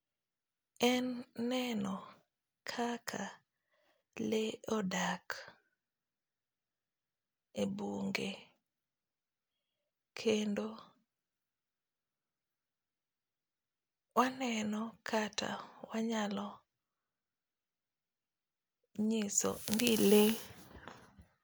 en neno kaka le odak e bunge. Kendo waneno, kata wanyalo nyiso ni le